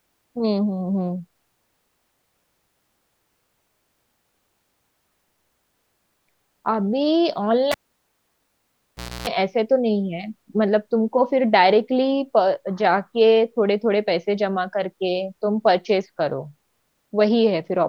हम्म हम्म हम्म, अभी ऑनलाइन ऐसे तो नहीं है मतलब तुमको फिर डायरेक्टली जाके थोड़े थोड़े पैसे जमा करके तुम परचेस करो वही है फिर